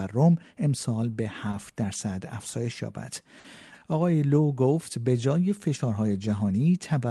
تورم امسال به 7 درصد افزایش یابد آقای لو گفت به جای فشارهای جهانی تورم